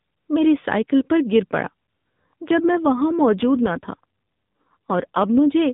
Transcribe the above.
میری سائیکل پر گر پڑا جب میں وہاں موجود نہ تھا، اور اب مجھے